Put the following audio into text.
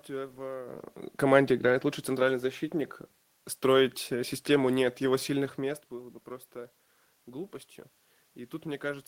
тебя в команде играет лучший центральный защитник, строить э, систему не от его сильных мест было бы просто глупостью. И тут, мне кажется,